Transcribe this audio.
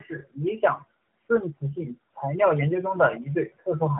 是理想顺磁性材料研究中的一对特殊函